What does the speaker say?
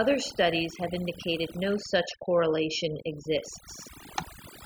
other studies have indicated no such correlation exists.